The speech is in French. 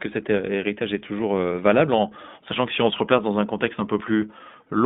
que cet héritage est toujours valable en, sachant que si on se replace dans un contexte un peu plus long